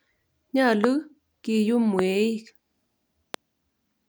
Nyalu keyum mweik.